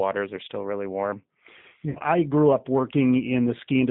waters are still really warm you I grew up working in the ski industry